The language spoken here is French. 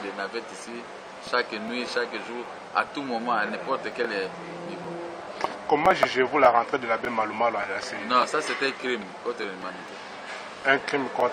des navettes ici, chaque nuit, chaque jour, à tout moment, à n'importe quel niveau. Comment jugez-vous la rentrée de l'abbé Maluma à la Non, ça c'était un crime contre l'humanité. Un crime contre